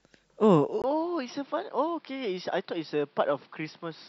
oh oh is a fun okay is I thought is a part of Christmas